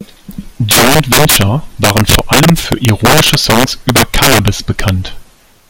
Joint Venture waren vor allem für ironische Songs über Cannabis bekannt.